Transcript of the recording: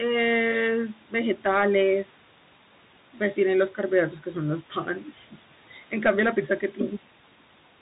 es vegetales. pues tienen los carbohidratos que son los pan. En cambio, la pizza que tiene.